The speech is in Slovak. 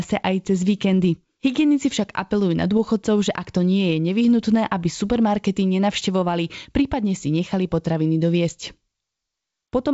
čase aj cez víkendy. Hygienici však apelujú na dôchodcov, že ak to nie je nevyhnutné, aby supermarkety nenavštevovali, prípadne si nechali potraviny doviesť. Potom,